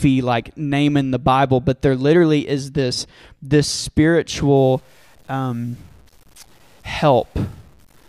like name in the Bible, but there literally is this this spiritual um, help